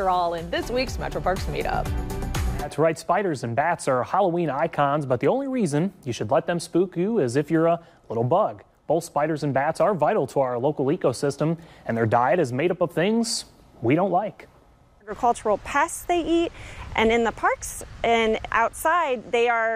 all in this week's Metro Parks Meetup. That's right. Spiders and bats are Halloween icons, but the only reason you should let them spook you is if you're a little bug. Both spiders and bats are vital to our local ecosystem, and their diet is made up of things we don't like agricultural pests they eat. And in the parks and outside, they are